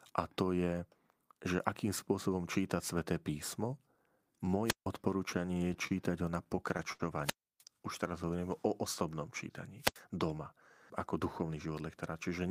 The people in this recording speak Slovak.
a to je, že akým spôsobom čítať sväté písmo, moje odporúčanie je čítať ho na pokračovanie už teraz hovorím o osobnom čítaní doma ako duchovný život lektora. Čiže